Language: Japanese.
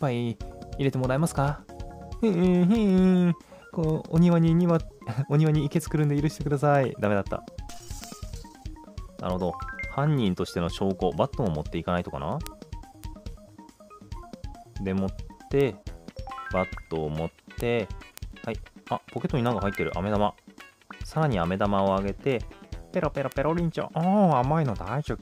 杯入れてもらえますかへんへん。こう、お庭に庭、お庭に池作るんで許してください。ダメだった。なるほど。犯人としての証拠、バットも持っていかないとかなで、持って、バットを持って、はい。あ、ポケットになんか入ってる。飴玉。さらに飴玉をあげて、ペロペロペロリンちゃん。ああ、甘いの大好